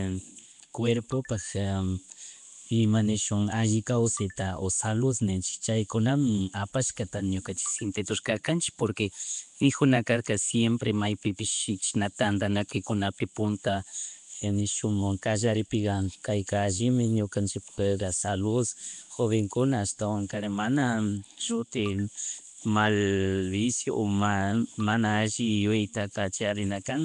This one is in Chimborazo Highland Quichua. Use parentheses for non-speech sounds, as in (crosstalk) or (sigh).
(hesitation) cuerpopak (hesitation) ima nishuk alli kawsayta o salud nenchek chaykunami apashkata ñukanchick sintedurkarkanchik porque (noise) yuyayjuna nirkaja simepre maypipish chaina tandanakuykunapi punta (noise) nishun kallaripi kay ka allimi ñunkanchikpuka fuera salud jovenkuna ashtawankarin mana shuti (noise) mal vicio o mal mana alli yuyitataka charinakan